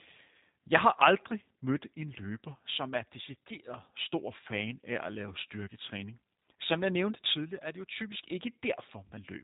Jeg har aldrig mødt en løber, som er decideret stor fan af at lave styrketræning. Som jeg nævnte tidligere, er det jo typisk ikke derfor, man løber.